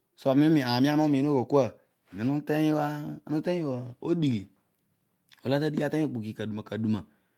mem